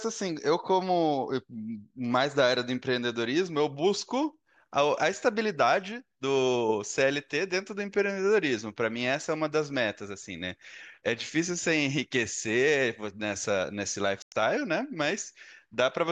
assim, eu como mais da era do empreendedorismo, eu busco a, a estabilidade do CLT dentro do empreendedorismo. Para mim, essa é uma das metas, assim, né? É difícil você enriquecer nessa, nesse lifestyle, né? Mas dá para